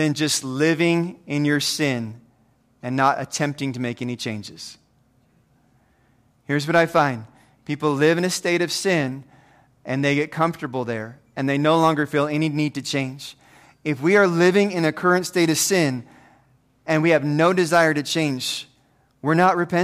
than just living in your sin and not attempting to make any changes. Here's what I find people live in a state of sin and they get comfortable there and they no longer feel any need to change. If we are living in a current state of sin and we have no desire to change, we're not repentant.